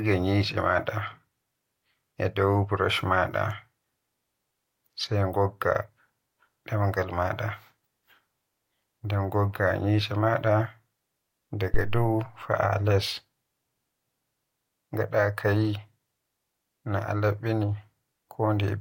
ñyitce maada e dow brush maada sai ngogga demgal maada, nden ngogga ñyicce maada daga dow fa'a Les, ngada kayi na a laɓɓini kondeye